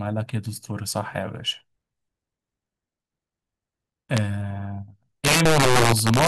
ملكي دستوري صح يا باشا آه، إيه من المنظمات